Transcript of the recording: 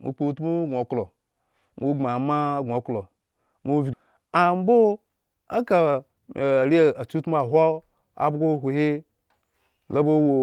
ŋwo ohe gboŋ ama gŋo. gŋo klo, ambo ambo aka are akyu utmu who abhgo uhuhi, lo ba wo